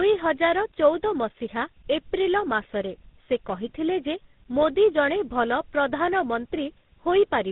ଦୁଇହଜାର ଚଉଦ ମସିହା, ଏପ୍ରିଲ ମାସରେ ସେ କହିଥିଲେ ଯେ ମୋଦୀ ଜଣେ ଭଲ ପ୍ରଧାନମନ୍ତ୍ରୀ ହୋଇପାରିବେ